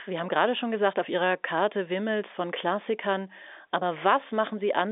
wir haben gerade schon gesagt, auf Ihrer Karte Wimmels von Klassikern. Aber was machen Sie anders